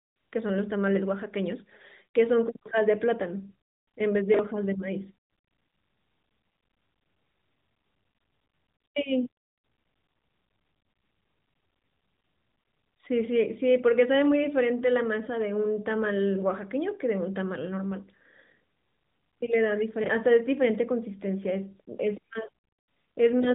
que son los tamales oaxaqueños, que son con hojas de plátano en vez de hojas de maíz. Sí, sí, sí, sí, porque sabe muy diferente la masa de un tamal oaxaqueño que de un tamal normal. Sí le da diferente, hasta es diferente consistencia, es, es, es más